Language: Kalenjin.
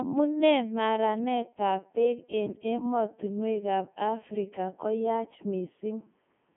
Amu nee maranetab beek eng emotinwekab Afrika koyaach mising?